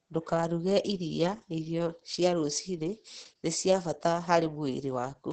Ndũkaruge irĩa irio cia rũcinĩ; nĩ cia bata harĩ mwĩrĩ waku.